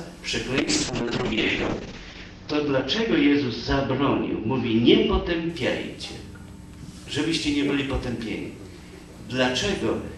przekleństwo na drugiego, to dlaczego Jezus zabronił? Mówi, nie potępiajcie, żebyście nie byli potępieni. Dlaczego?